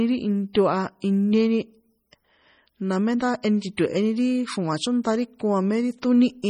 ri into a inieni namé ndá jeheni titue̱heni ri xro̱a̱n chónta ri iko a mé ri jeheni ṭoníhini,